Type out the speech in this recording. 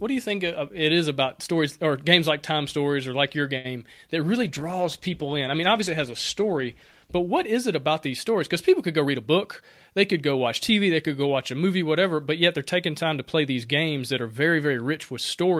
what do you think it is about stories or games like Time Stories or like your game that really draws people in? I mean, obviously it has a story, but what is it about these stories? Because people could go read a book, they could go watch TV, they could go watch a movie, whatever, but yet they're taking time to play these games that are very very rich with story.